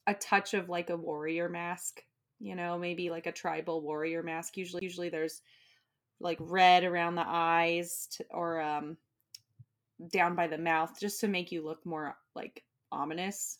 a touch of like a warrior mask, you know, maybe like a tribal warrior mask. Usually there's like red around the eyes to, or um down by the mouth just to make you look more like ominous.